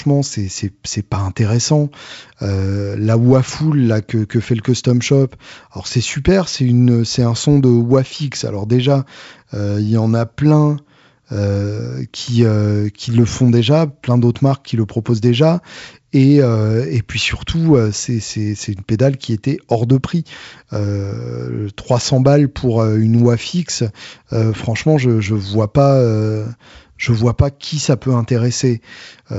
c'est, pas intéressant. Euh, la waffle que, fait le Custom Shop, alors c'est super, c'est, une, c'est un son de Wafix. Alors déjà, euh, il y en a plein qui, qui le font déjà, plein d'autres marques qui le proposent déjà. Euh, et, puis surtout, euh, c'est une pédale qui était hors de prix. 300 euh, balles pour une oie fixe, franchement, je, je vois pas, je vois pas qui ça peut intéresser.